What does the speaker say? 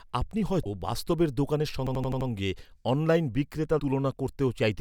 আপনি হয়তো বাস্তবের দোকানের সঙ্গে অনলাইন বিক্রেতাদের তুলনা করতেও চাইতে